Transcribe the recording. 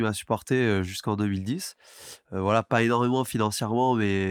m'a supporté euh, jusqu'en 2010. voilà, pas énormément financièrement, mais,